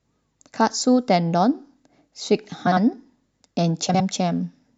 Katsu Tendon Sekihan and Cham Cham